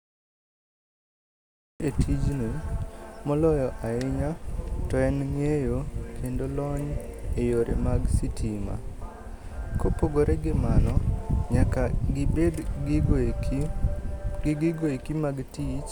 e tijni moloyo ahinya to en ng'eyo kendo lony e yore mag sitima. Kopogore gi mano nyaka gibed gi gigoeki mag tich